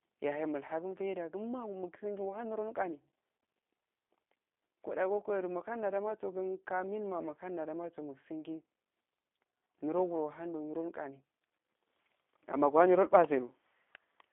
Yahey nulhakun faidda gumma mukssungi gohaniroqani garagokohe dolo muhan nadama sowgin kammil ma munhan nadamaso mussaugi nirogu ro ohan dda niro qani amma gohannirol pasedo,